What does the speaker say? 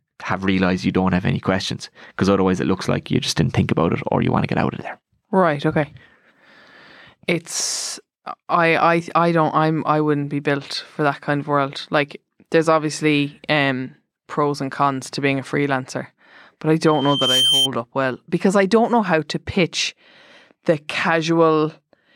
have realised you don't have any questions, because otherwise it looks like you just didn't think about it, or you want to get out of there. Right. Okay. It's I I I don't I'm I wouldn't be built for that kind of world. Like there's obviously um, pros and cons to being a freelancer, but I don't know that I'd hold up well because I don't know how to pitch the casual